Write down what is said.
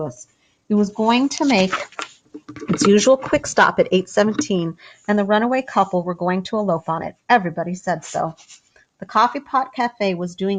Louis. It was going to make its usual quick stop at 8.17, and the runaway couple were going to elope on it. Everybody said so. The Coffee Pot Cafe was doing